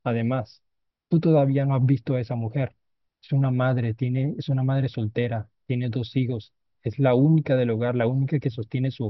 Además, tú todavía no has visto a esa mujer. Es una madre, tiene, es una madre soltera, tiene dos hijos, es la única del hogar, la única que sostiene su